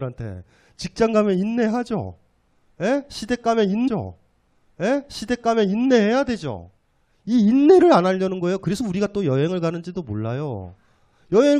고참들한테. 직장 가면 인내하죠. 에? 예? 시댁 가면 인내해야 되죠. 이 인내를 안 하려는 거예요. 그래서 우리가 또 여행을 가는지도 몰라요. 여행을